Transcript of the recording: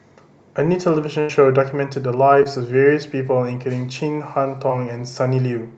a new television show documented the lives of various people including Chin Harn Tong and Sonny Liew